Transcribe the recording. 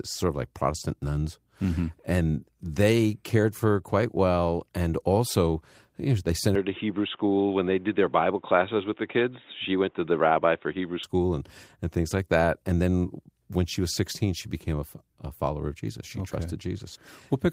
sort of like Protestant nuns. Mm-hmm. And they cared for her quite well. And also, you know, they sent her to Hebrew school. When they did their Bible classes with the kids, she went to the rabbi for Hebrew school and, and things like that. And then when she was 16, she became a, a follower of Jesus. She okay. trusted Jesus. We'll pick